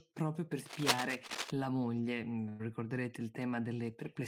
proprio per spiare la moglie. Mm, ve lo ricorderete il tema delle perplessità